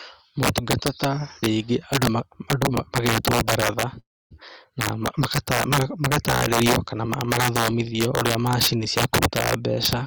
Motungata ta rĩngĩ andũ magetwo mbaratha na, na magatarĩrio kana magathomithio ũrĩa macini cia kũruta mbeca,